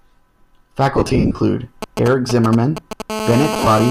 Faculty include Eric Zimmerman, Bennett Foddy,